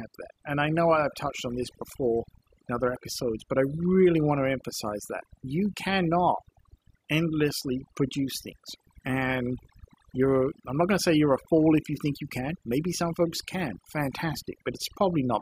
that. And I know I've touched on this before in other episodes, but I really want to emphasize that. You cannot endlessly produce things. And you're, I'm not going to say you're a fool if you think you can. Maybe some folks can. Fantastic. But it's probably not